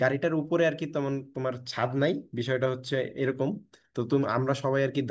গাড়িটার উপরে আর কি তেমন তোমার ছাদ নাই বিষয়টা হচ্ছে এরকম তো তুমি আমরা সবাই আর কি